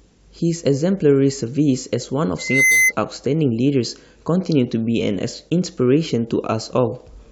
his exemplary service as one of Singapore's outstanding leaders continues to be an as inspiration to us all